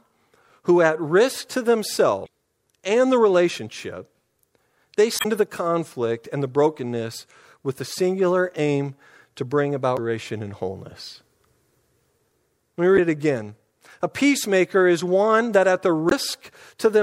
who, at risk to themselves and the relationship, they into the conflict and the brokenness with the singular aim to bring about restoration and wholeness. Let me read it again. A peacemaker is one that, at the risk to